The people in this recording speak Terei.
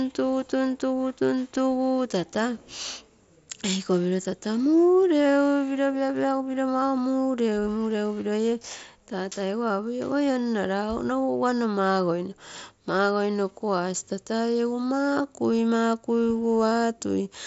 tuntugu, tuntugu, tuntugu tata, eikopiro tata mureuii, piro plapiagu mau mureui. Mureugu egu eie tatai piro apui ogoi on-nara, nogu ugua nno magoino, magoinoku asi rata ei egu makui, makui, makuigu atui,